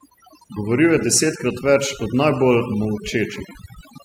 Govoril je desetkrat več od najbolj molčečih.